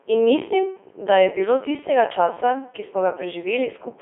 In mislim, da je bilo tistega časa, ki smo ga preživeli skupaj,